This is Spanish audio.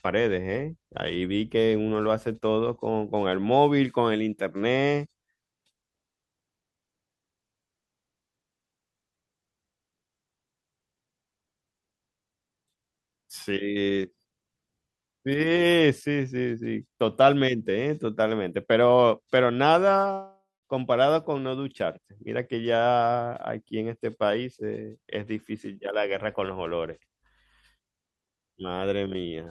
paredes, ¿eh? Ahí vi que uno lo hace todo con, con el móvil, con el internet. Sí, Sí, sí, sí, sí, totalmente, ¿eh? Totalmente. Pero, pero nada comparado con no ducharte. Mira que ya aquí en este país eh, es difícil ya la guerra con los olores. Madre mía,